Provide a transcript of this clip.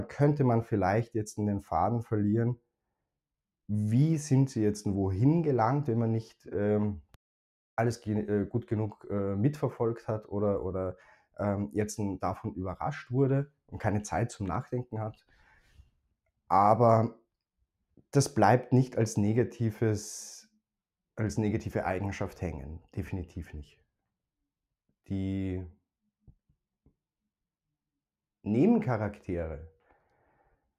könnte man vielleicht jetzt in den Faden verlieren, wie sind sie jetzt wohin gelangt, wenn man nicht ähm, alles ge äh, gut genug äh, mitverfolgt hat oder, oder ähm, jetzt davon überrascht wurde und keine Zeit zum Nachdenken hat. Aber das bleibt nicht als, negatives, als negative Eigenschaft hängen, definitiv nicht die Nebencharaktere